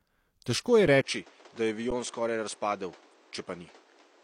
Težko je reči, da je avion skoraj razpadel, če pa ni.